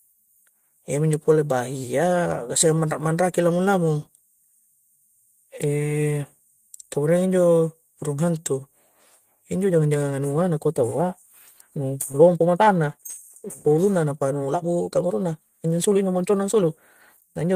e' injo' mi kulle' bahi' ya, gassing' manra'-manraki' lamung'-lamung' e' kemudian injo', burung hantu injo' jangang'-jangang' anua na kua' taua' nu lompo' matanna' lompo' ulunna, nampa' nu' la'mu kamuru'na, injo' sulu injo' moncong' na ansulu', ta injo' pole